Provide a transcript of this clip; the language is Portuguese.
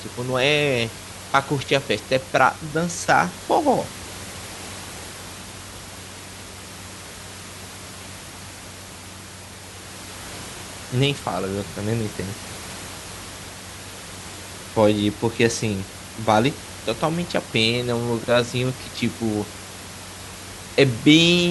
tipo, não é pra curtir a festa, é pra dançar forró. Nem fala, viu? Também não entendo. Pode ir, porque assim, vale totalmente a pena, é um lugarzinho que, tipo, é bem